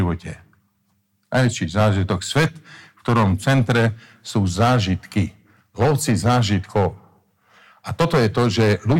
živote. Najväčší zážitok. Svet ktorom centre sú zážitky. Lovci zážitkov. A toto je to, že